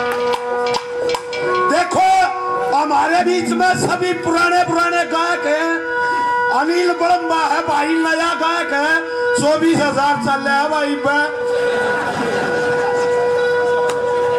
देखो हमारे बीच में सभी पुराने पुराने गायक हैं अनिल ब्रह्मा है भाई नया गायक है चौबीस हजार चल रहा है भाई